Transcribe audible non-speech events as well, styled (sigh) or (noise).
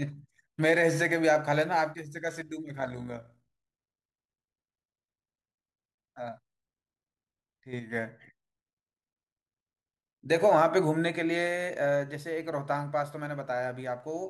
(laughs) मेरे हिस्से के भी आप खा लेना आपके हिस्से का सिड्डू मैं खा लूंगा हाँ ठीक है देखो वहां पे घूमने के लिए अ, जैसे एक रोहतांग पास तो मैंने बताया अभी आपको